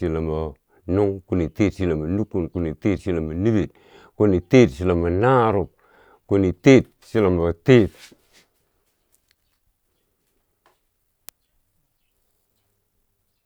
chilombo nuung, kwini teer chilombo nukkun, kwini teer chilombo niber, kwini teer chilombo narob, kwini teer chilombo teer,